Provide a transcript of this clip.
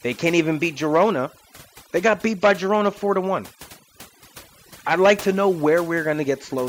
They can't even beat Girona. They got beat by Girona 4 to 1. I'd like to know where we're going to get slowed